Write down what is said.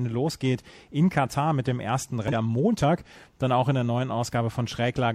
losgeht in Katar mit dem ersten wir am Montag dann auch in der neuen Ausgabe von Schräglage